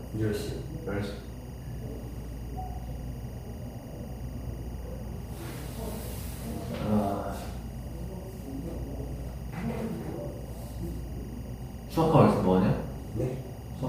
10시. 10시. 수학과 여서 뭐하냐? 네?